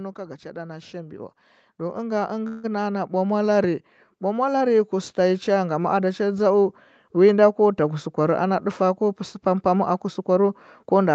ka ga cha ɗa na shabi wa to inge na a na ɓwa molare ɓwa kusta cha gama da cha dzau wi nda ko taku sukwar ana ɗufa ko pe sɚ pam pam aku sukwaru ko nda